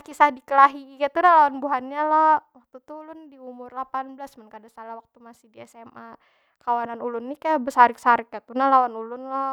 kisah dikelahii kaytu nah lawan buhannya lo. Itu tu ulun di umur lapan belas mun kada salah, waktu masih di sma. Kawanan ulun ni kaya besarik- sarik kaytu nah lawan ulun lo.